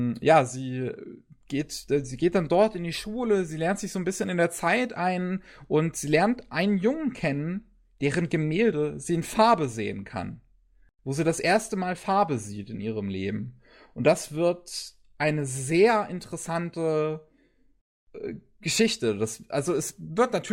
ja, sie geht, äh, sie geht dann dort in die Schule, sie lernt sich so ein bisschen in der Zeit ein und sie lernt einen Jungen kennen, deren Gemälde sie in Farbe sehen kann. Wo sie das erste Mal Farbe sieht in ihrem Leben. Und das wird eine sehr interessante äh, Geschichte. Das, also es wird natürlich